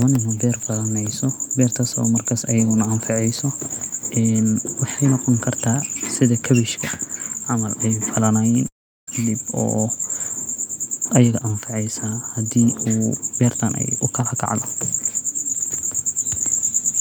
nin oo beer falaneyso beertas oo markas iyagana anfaceyso waxey noqon karta sidha kabeshka cama ayae falanayiin kadib oo ayaga anfaceysa hadii uu bertan ukacdo.